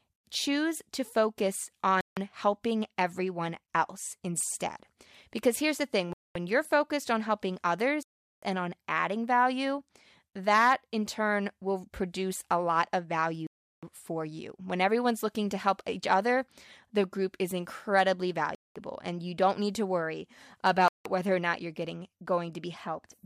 choose to focus on helping everyone else instead. Because here's the thing when you're focused on helping others and on adding value, that in turn will produce a lot of value for you. When everyone's looking to help each other, the group is incredibly valuable and you don't need to worry about whether or not you're getting going to be helped